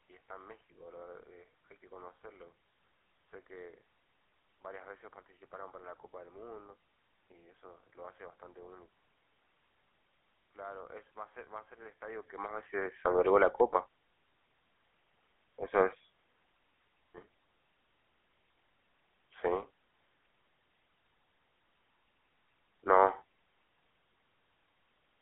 y está en México, la verdad, eh, hay que conocerlo. Sé que varias veces participaron para la Copa del Mundo y eso lo hace bastante único. Claro, es, va a ser, va a ser el estadio que más veces albergó la Copa. Eso es, sí, sí. no,